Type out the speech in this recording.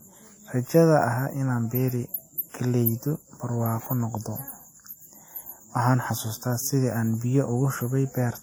rajada ah in berri uu dalagyadu barwaaqo noqdo. Waxaan xasuustaa sidii aan biyo ugu shubay beerta